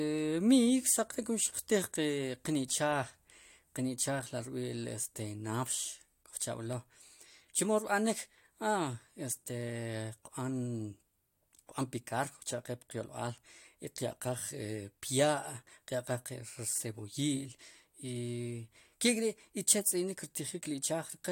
miiy ksaq rik mxiqtij qe' ichaaj qe ichaaj rb'i'li naapx kuj cha'b'elo' chemo rb'anik a qb'an pikar kuj cha'qe puq yolb'al i qya'qaj pya' qya'qaaj qe rceb'oyi'l i kek'ri' i chetz'enik xtijik ri ichaj qe